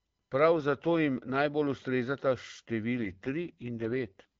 Prav zato jim najbolj ustrezata števili tri in devet.